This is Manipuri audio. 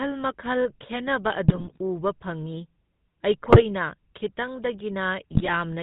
ꯃꯈꯜ ꯈꯦꯟꯅꯕ ꯑꯗꯨꯝ ꯎꯕ ꯐꯪꯢ, ꯑꯩꯈꯣꯏꯅ ꯈꯤꯇꯪꯗꯒꯤꯅ ꯌꯥꯝꯅ